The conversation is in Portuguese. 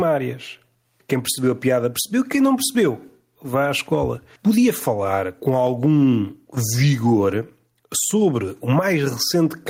pré-primárias. Quem percebeu a piada percebeu, quem não percebeu, vá à escola. Podia falar com algum vigor sobre o mais recente